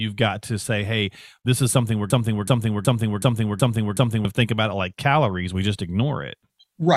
you've got to say hey this is something we're going of think about it like calories we just ignore it right